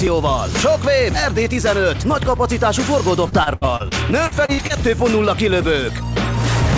funkcióval. Shockwave RD15 nagy kapacitású forgódobtárral. Nörferit 2.0 kilövők.